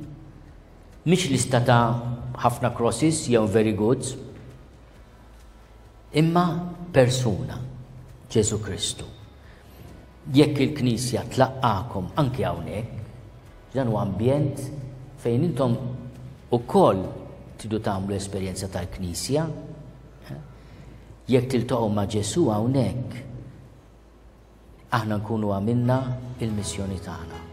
Mhix lista ta' ħafna crosses jew very goods, imma persuna, Ġesu Kristu. Jekk il-Knisja tlaqqakom anke hawnhekk, dan huwa ambjent fejn intom ukoll tidu tagħmlu esperjenza tal-Knisja, eh? jekk tiltoqgħu ma' Ġesu hawnhekk, aħna nkunu għamilna il-missjoni tagħna.